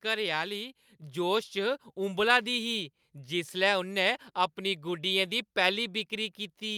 घरैआह्‌ली जोशै च उंबला दी ही जिसलै उʼन्नै अपनी गुड्डियें दी पैह्‌ली बिक्करी कीती।